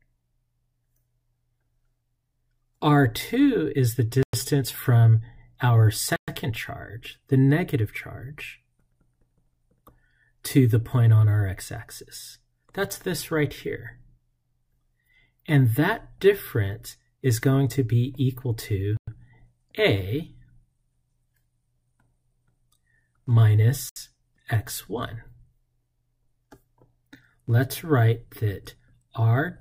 R2 is the distance from our second charge, the negative charge, to the point on our x-axis. That's this right here. And that difference is going to be equal to a minus x1. Let's write that